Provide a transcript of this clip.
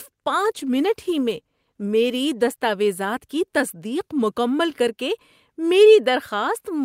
پانچ منٹ ہی میں میری دستاویزات کی تصدیق مکمل کر کے میری درخواست